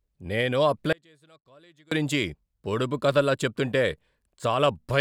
నేను అప్లై గురించి పొడుపు కధల్లా చెప్తుంటే చాలా